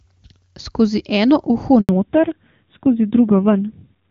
Skozi eno uho noter, skozi drugo ven.